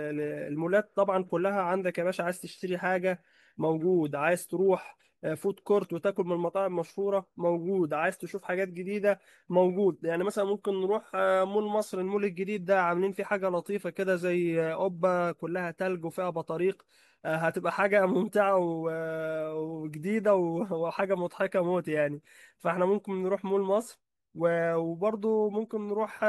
لل- المولات طبعا كلها عندك يا باشا عايز تشتري حاجة موجود عايز تروح آه، فود كورت وتاكل من المطاعم المشهورة موجود عايز تشوف حاجات جديدة موجود يعني مثلا ممكن نروح آه، مول مصر المول الجديد ده عاملين فيه حاجة لطيفة كده زي آه، قبة كلها تلج وفيها بطاريق آه، هتبقى حاجة ممتعة و- آه، وجديدة و- وحاجة مضحكة موت يعني فاحنا ممكن نروح مول مصر و- وبرضو ممكن نروح